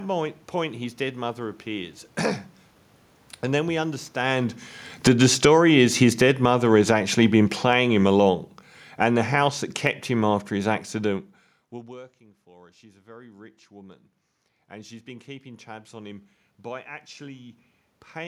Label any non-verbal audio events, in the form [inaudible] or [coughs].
point, point, his dead mother appears, [coughs] and then we understand that the story is his dead mother has actually been playing him along and the house that kept him after his accident were working for her. She's a very rich woman. And she's been keeping tabs on him by actually paying